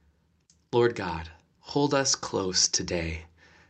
Lord God, hold us close today.